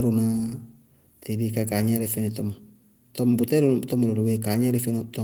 gnɛɛrʋnáá yá, teelée ká kaá gnɛɛrɩ fɛŋɛ tɔmɔ. Tɔmɔ bʋtɛɛ tɔmɔ lɔlɔ boéé, kaá gnɛɛrɩ fɛŋɛ tɔmɔ